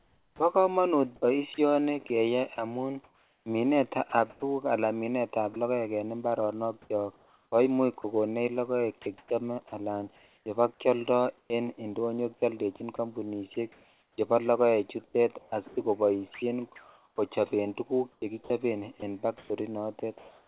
Bo komonut boisioni keyai minet ab tuguk ala minet ab lokoek en imparonok kyok chwak koimuch kokon lokoek chekiome ala chekioldoe indonyoo keoldechi kambunishek chebo lokeechoto asikoboishen kechoben tuguk chekichoben